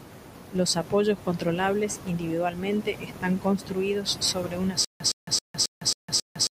Los apoyos controlables individualmente están construidos sobre una